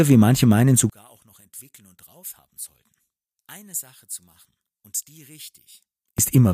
wie manche meinen, sogar auch noch entwickeln und drauf haben sollten. Eine Sache zu machen, und die richtig, ist immer